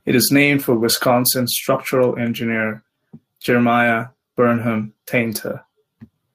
It is named for Wisconsin structural engineer Jeremiah Burnham Tainter.